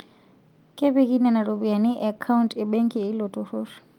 Kepiki nena ropiyiani akaunt ebenki eilo turrur